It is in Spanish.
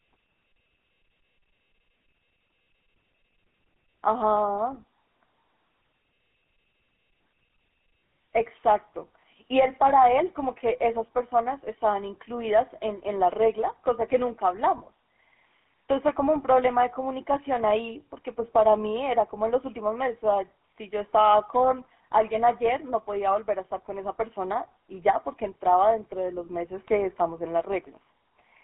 Ajá. Exacto. Y él para él, como que esas personas estaban incluidas en, en la regla, cosa que nunca hablamos. Entonces fue como un problema de comunicación ahí, porque pues para mí era como en los últimos meses, o sea, si yo estaba con alguien ayer, no podía volver a estar con esa persona y ya, porque entraba dentro de los meses que estamos en las reglas.